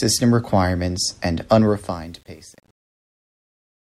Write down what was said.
system requirements and unrefined pacing.